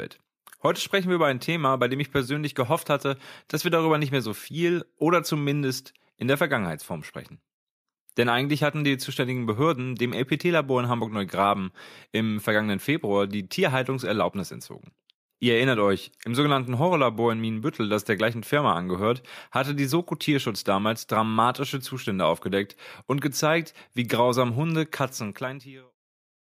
Heute sprechen wir über ein Thema, bei dem ich persönlich gehofft hatte, dass wir darüber nicht mehr so viel oder zumindest in der Vergangenheitsform sprechen. Denn eigentlich hatten die zuständigen Behörden dem LPT-Labor in Hamburg-Neugraben im vergangenen Februar die Tierhaltungserlaubnis entzogen. Ihr erinnert euch, im sogenannten Horrorlabor in Minenbüttel, das der gleichen Firma angehört, hatte die Soko Tierschutz damals dramatische Zustände aufgedeckt und gezeigt, wie grausam Hunde, Katzen, Kleintiere und Affen